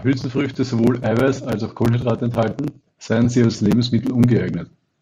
Hülsenfrüchte sowohl Eiweiß als auch Kohlenhydrate enthalten, seien sie als Lebensmittel ungeeignet.